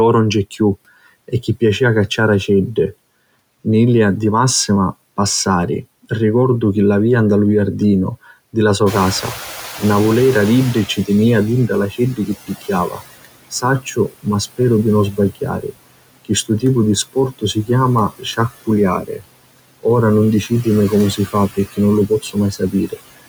ora nun c'è chiù chi ci piacia cacciari aceddi, 'n linia di massima, passari. Ricordu chi avia nta lu jardinu di la so casa na vulera dunni ci tinia tutti l'aceddi chi pigghiava. Sacciu, ma speru di nun sbagghiari, chi stu tipu di sportu si chiama ciacculiari. Ora nun dicitimi comu si fa pirchì nun lu pozzu mai sapiri,